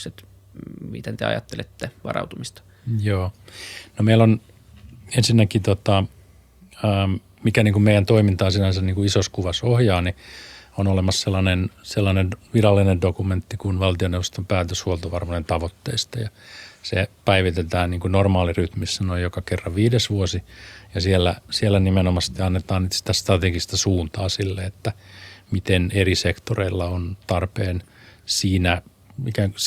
miten te ajattelette varautumista? Joo. No meillä on ensinnäkin, tota, ähm, mikä niin kuin meidän toimintaa sinänsä niin kuin isossa kuvassa ohjaa, niin on olemassa sellainen, sellainen virallinen dokumentti kuin valtioneuvoston päätös huoltovarmuuden tavoitteista ja se päivitetään niin kuin normaalirytmissä noin joka kerran viides vuosi ja siellä, siellä nimenomaan annetaan sitä strategista suuntaa sille, että miten eri sektoreilla on tarpeen siinä, mikä